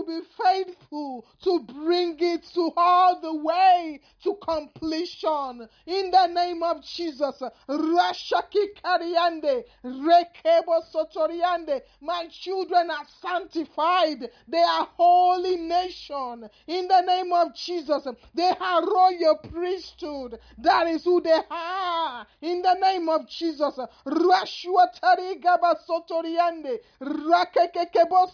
be faithful to bring it to all the way to completion. In the name of Jesus, Rashaki Kariande, Reke. Sotoriande. My children are sanctified. They are holy nation. In the name of Jesus, they are royal priesthood. That is who they are. In the name of Jesus, Rashua Tarigaba Sotoriande. Rakekekebo